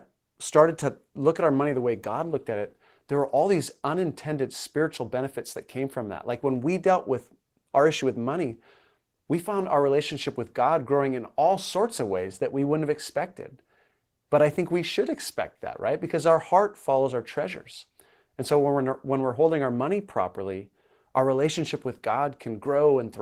started to look at our money the way God looked at it, there were all these unintended spiritual benefits that came from that. Like when we dealt with our issue with money, we found our relationship with God growing in all sorts of ways that we wouldn't have expected. But I think we should expect that, right? Because our heart follows our treasures. And so when we're, when we're holding our money properly, our relationship with God can grow and